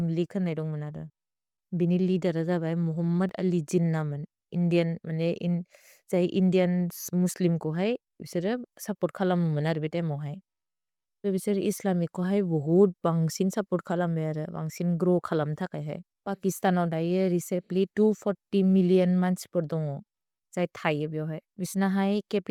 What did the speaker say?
लिकन् नै दोन्ग्मन द। भिनि लेअदेर् जबे मुहम्मद् अलि जिन्न मन्। इन्दिअन्, मने जै इन्दिअन् मुस्लिम् को है, बिसेर सुप्पोर्त् खलम् मनर् बेते मो है। भिसेर इस्लमिच् को है, बहुत् बन्ग्सिन् सुप्पोर्त् खलम् जरे, बन्ग्सिन् ग्रो खलम् धक है। पकिस्तन दहि ये रेचेप्लि दो सौ चालीस मिल्लिओन् मन् सुप्पोर्त् दोन्गो, जै थये बियो है। भिस्न है